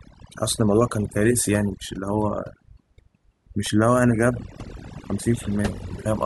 مش حاسس إن الموضوع كان كارثي يعني مش اللي هو مش اللي هو أنا جاب خمسين في المية يعني فاهم